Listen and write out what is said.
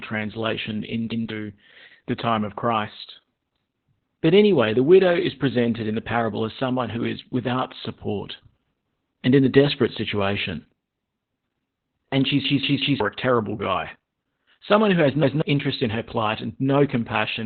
translation into the time of Christ. But anyway, the widow is presented in the parable as someone who is without support and in a desperate situation. And she's standing before a terrible guy, someone who has no interest in her plight and no compassion